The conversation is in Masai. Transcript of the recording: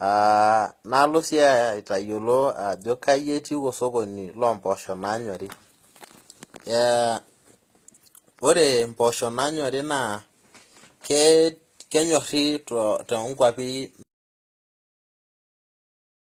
aa nalo sii aitayiolo ajo kayi etiu osokoni loomboosho naanyori Ore mboosho naanyori naa kenyorhi toongwapi